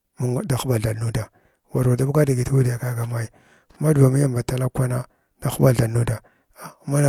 Mung da huɓa thaɗ nuud war wa di bagar digit kuuda kaga damay madga miyam tulag mkana ta hmba thag nuda ma